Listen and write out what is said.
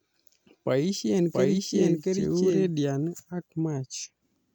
Boisie kerichek cheu Radiant ak Match